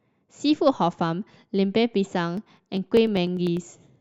seafood Hor Fun Lemper Pisang and Kueh Manggis